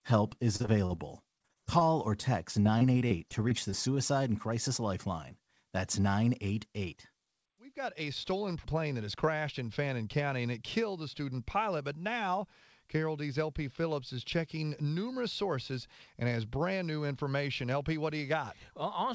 help is available. Call or text 988 to reach the Suicide and Crisis Lifeline. That's 988. We've got a stolen plane that has crashed in Fannin County and it killed a student pilot, but now KRLD's LP Phillips is checking numerous sources and has brand new information. LP, what do you got? Well, Austin,